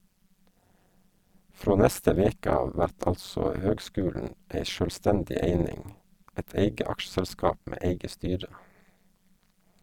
Frå neste veke av vert altså høgskulen ei sjølvstendig eining, eit eige aksjeselskap med eige styre.